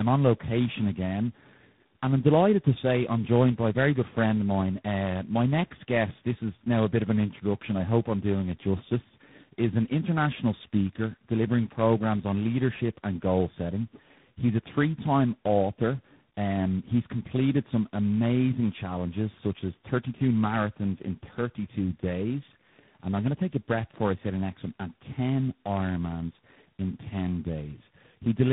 on location again. And I'm delighted to say I'm joined by a very good friend of mine. Uh, my next guest, this is now a bit of an introduction, I hope I'm doing it justice, is an international speaker delivering programs on leadership and goal setting. He's a three time author. Um, he's completed some amazing challenges, such as 32 marathons in 32 days. And I'm going to take a breath before I say the next one. And 10 Ironmans in 10 days. He